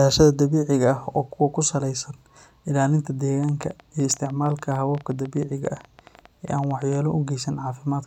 beerashada dabiiciga ah waa kuwo ku saleysan ilaalinta deegaanka iyo isticmaalka hababka dabiiciga ah ee aan waxyeello u geysan caafimaadka